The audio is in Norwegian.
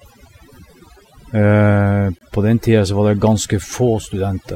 På den tida så var det ganske få studenter.